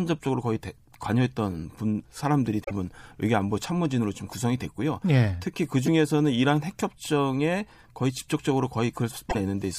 거의 대, 관여했던 분 사람들이 대부분 외교 안보 참모진으로 지금 구성이 됐고요. 예. 특히 그 중에서는 이란 핵협정에 거의 직접적으로 거의 그걸 만들어내는 데